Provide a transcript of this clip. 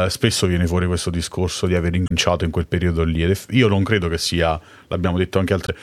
spesso viene fuori questo discorso di aver incominciato in quel periodo lì. Ed io non credo che sia, l'abbiamo detto anche altre